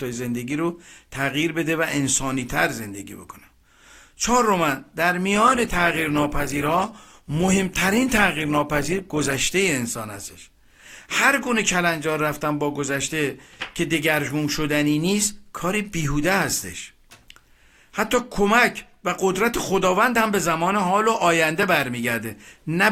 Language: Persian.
های زندگی رو تغییر بده و انسانی تر زندگی بکنه چهار رومن در میان تغییر ناپذیرها مهمترین تغییر ناپذیر گذشته انسان هستش هر گونه کلنجار رفتن با گذشته که دگرگون شدنی نیست کاری بیهوده هستش حتی کمک و قدرت خداوند هم به زمان حال و آینده برمیگرده نه